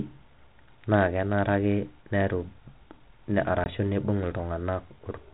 na kenare ake nerub arashu nibung' iltung'anak